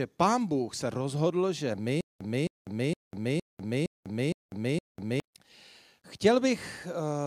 pán Bůh se rozhodl, že my Chtěl bych